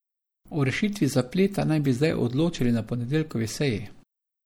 O rešitvi zapleta naj bi zdaj odločali na ponedeljkovi seji.